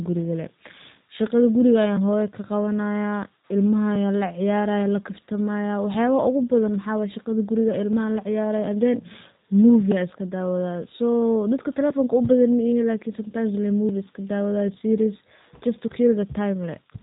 guriga lee ,shaqada guriga ayaan hooyo ka qawanayaa ,ilamaha ayaan la ciyarayaa la kaftamayaa, waxyabaha ugu badana waxa waye shaqada ilamaha la ciyarayaa and then movie aan iska dawadaa so dadka telefoonka u badan maihi lakini sometimes lee movie iska dawadaa series ,just to kill the time lee.